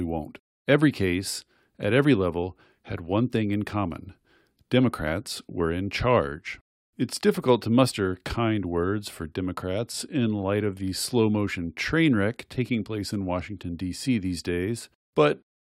won't. Every case, at every level, had one thing in common Democrats were in charge. It's difficult to muster kind words for Democrats in light of the slow motion train wreck taking place in Washington, D.C. these days, but